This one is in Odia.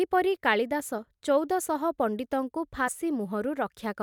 ଏହିପରି କାଳିଦାସ, ଚଉଦଶହ ପଣ୍ଡିତଙ୍କୁ ଫାଶୀ ମୁହଁରୁ ରକ୍ଷା